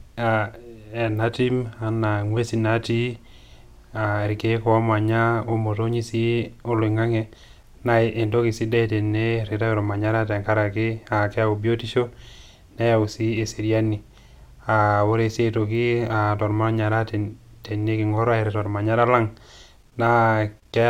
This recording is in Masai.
ena tim ana ing'wesi natii ilkiek omanya o motonyi sii oloing'ang'e naa entoki sidai sii teneiritai olmanyara a keau biotisho neyau sii eseriani. Ore sii aitoki tolmanyara teneking'or airita olmanyara lang' naa keeta